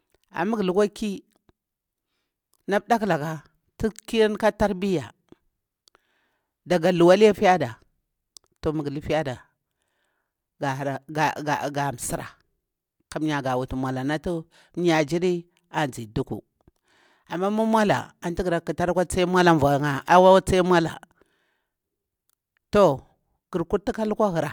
Amah mugulukwa ƙi na bdaklakah ti kini ka tarbiya. gaga luwali afiyada, toh maga lifayada gahara gah msira. kamiya ga wutu nmwa lah nati miyajiri anzi duku ama mah nmwale ati gara kitiar akwa tsiya nmala nvunkha, akwa tsiya nmwaleh. Toh garkuti ka lukwa grah